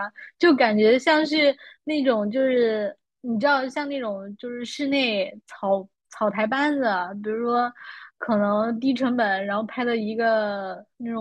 就感觉像是那种就是你知道，像那种就是室内草草台班子啊，比如说可能低成本，然后拍的一个那